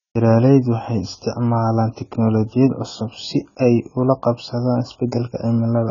Beeraleydu waxay isticmaalaan tiknoolajiyad cusub si ay ula qabsadaan isbeddelka cimilada.